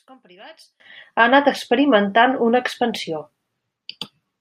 com privats, ha anat experimentant una expansió.